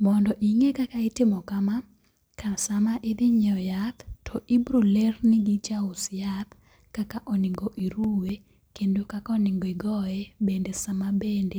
Mondo ing'e kaka itimo kama, sama idhi nyieo yath to ibrolerni gi jaus yath kaka onego iruwe kendo kakonego igoye bende sama bende